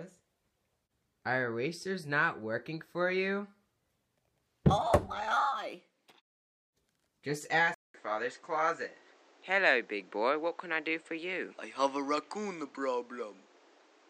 Are erasers not working for you? Oh, my eye! Just ask your father's closet. Hello, big boy. What can I do for you? I have a raccoon problem.